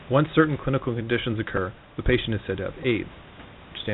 Once certain clinical conditions occur, the patient is said to have AIDS, which stands